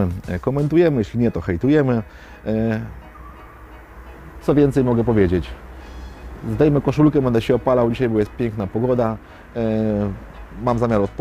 komentujemy. Jeśli nie, to hejtujemy. Co więcej mogę powiedzieć? Zdejmę koszulkę, będę się opalał dzisiaj, bo jest piękna pogoda. Mam zamiar